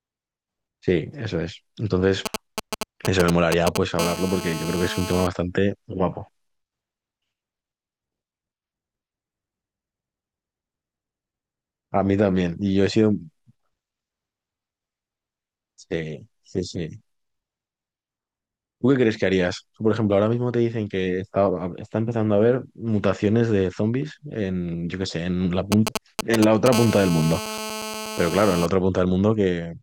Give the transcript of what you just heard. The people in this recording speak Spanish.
Sí, eso es. Entonces, eso me molaría pues hablarlo porque yo creo que es un tema bastante guapo. A mí también. Y yo he sido... Sí, sí, sí. ¿Tú qué crees que harías? Por ejemplo, ahora mismo te dicen que está, está empezando a haber mutaciones de zombies en, yo qué sé, en la punta, en la otra punta del mundo. Pero claro, en la otra punta del mundo que,